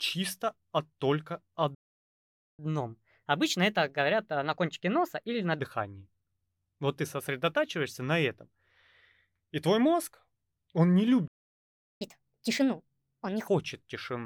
чисто о а только одном. Обычно это говорят э, на кончике носа или на дыхании. Вот ты сосредотачиваешься на этом. И твой мозг, он не любит тишину. Он не хочет тишину.